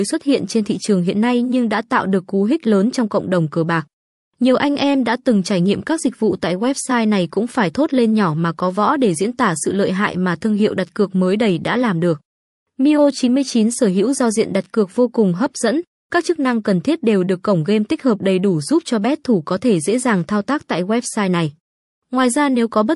xuất hiện trên thị trường hiện nay nhưng đã tạo được cú hích lớn trong cộng đồng cờ bạc. Nhiều anh em đã từng trải nghiệm các dịch vụ tại website này cũng phải thốt lên nhỏ mà có võ để diễn tả sự lợi hại mà thương hiệu đặt cược mới đầy đã làm được. Mio 99 sở hữu giao diện đặt cược vô cùng hấp dẫn, các chức năng cần thiết đều được cổng game tích hợp đầy đủ giúp cho bet thủ có thể dễ dàng thao tác tại website này. Ngoài ra nếu có bất